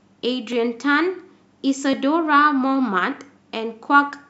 Adrian Tan Isadhora Mohamed and Kuak